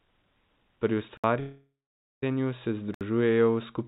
Pri ustvarjanju se združujejo v